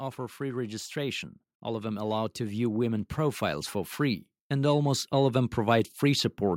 offer free registration, all of them allow to view women profiles for free, and almost all of them provide free support